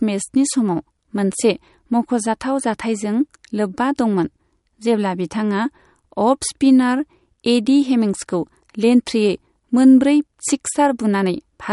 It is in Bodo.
मेचनि समाव मोनसे मख'जाथाव जाथायजों लोब्बा दंमोन, जेब्ला बिथाङा अफ स्पिनार एडी हेमिंग्सखौ लेनथ्रियै मोनब्रै सिक्सार बुनानै